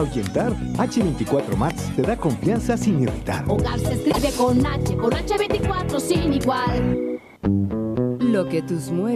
ahuyentar, H24 Max te da confianza sin irritar. Hogar se escribe con H, con H24 sin igual. Lo que tus